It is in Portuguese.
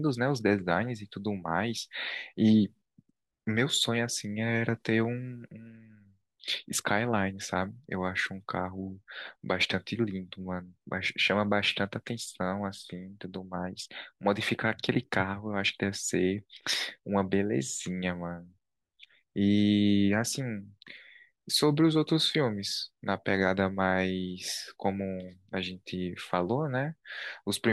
né, os designs e tudo mais, e meu sonho, assim, era ter um, um Skyline, sabe? Eu acho um carro bastante lindo, mano. Bas- Chama bastante atenção, assim, tudo mais. Modificar aquele carro, eu acho que deve ser uma belezinha, mano. E, assim, sobre os outros filmes, na pegada mais como a gente falou, né? Os